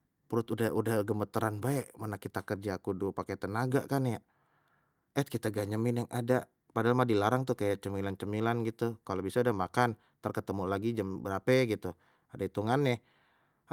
perut udah udah gemeteran bae mana kita kerja kudu pake tenaga kan ya. Eh kita ganyemin yang ada padahal mah dilarang tuh kayak cemilan-cemilan gitu kalau bisa dah makan ntar ketemu lagi jam berape gitu ade itungannye.